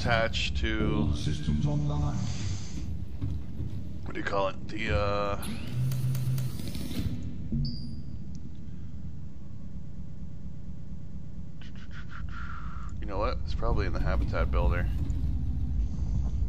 attach to... What do you call it? The, uh... You know what? It's probably in the habitat builder